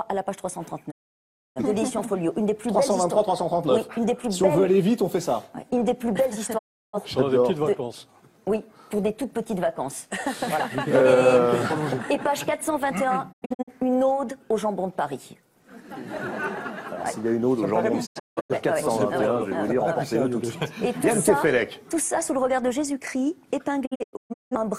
à la page 339 l'édition Folio. Une des plus belles histoires... 339. si on veut aller vite, on fait ça. une des plus belles histoires J'en ai de vacances. Oui, pour des toutes petites vacances. Euh. et, page 421, une, ode au jambon de Paris. S'il y a une ode au jambon de Paris, page 421, je vais vous dire, ah, en le tout de suite. Et tout ça, tout ça sous le regard de Jésus-Christ, épinglé au mur, un